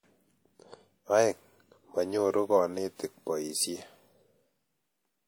oeng', manyoru konetik boisie